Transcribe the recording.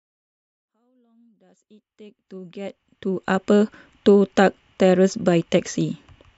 how long does it take to get to Upper Toh Tuck Terrace by taxi